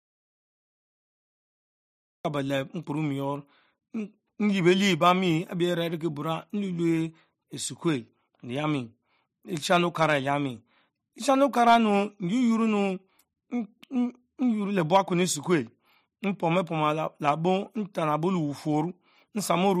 akwanie maquab beleh abami mkporo mior, nlièr belian rebamie aben arike bura, nhuehue Esukuel enyami, leshari Okana eliami enu Λημνημον nynom le buakuen esukul mpom ben Bom le bon ntanh abon lee butun mpsam ome